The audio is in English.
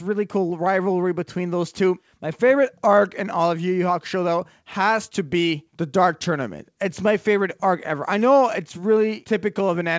really cool rivalry between those two. My favorite arc in all of Yu Yu Hakusho though has to be the Dark Tournament. It's my favorite arc ever. I know it's really typical of an